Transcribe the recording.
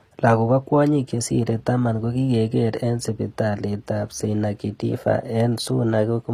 Lakok ak kwonyik. chesirei taman ko kikiker eng sipitalit ab St. Akidiva eng Suna